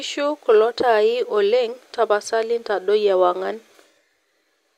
kishu kulo taai oleng' tapasali intadoi ewang'an